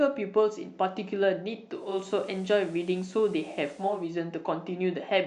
pupils in particular need to also enjoy reading so they have more reason to continue the habit